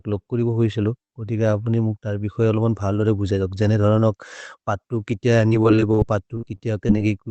क्लोक्करिबु होइ सेलो। कोतिके अप्नि मुक्तर् बिखोये अलुबन् भलोरे भुज जौक्, जने धरनक् पतु कितिय अनि बोलेबो। पतु कितिय के नेगि